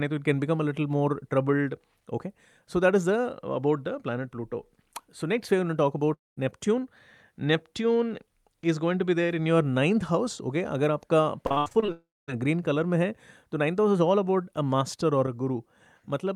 it can become a little more troubled. Okay. So that is about the planet Pluto. So next we're going to talk about Neptune. Neptune is going to be there in your ninth house okay अगर आपका powerful है green colour में है तो ninth house is all about a master और a गुरु मतलब